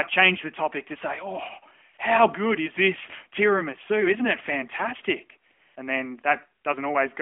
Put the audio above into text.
change the topic to say, Oh, how good is this tiramisu? Isn't it fantastic? And then that doesn't always go